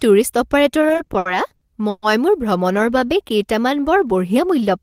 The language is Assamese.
টুৰিষ্ট অপাৰেটৰৰ পৰা মই মোৰ ভ্ৰমণৰ বাবে কেইটামান বৰ বঢ়িয়া মূল্য